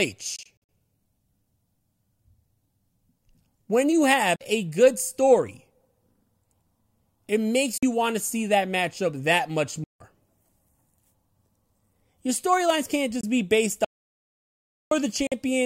H. When you have a good story, it makes you want to see that matchup that much more. Your storylines can't just be based you're the champion,